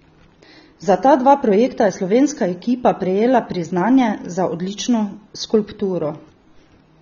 Za ta dva projekta je slovenska ekipa prejela priznanje za odlično skulpturo.